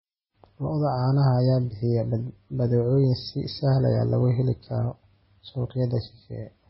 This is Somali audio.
Lo'da caanaha ayaa bixiya badeecooyin si sahal ah looga heli karo suuqyada shisheeye.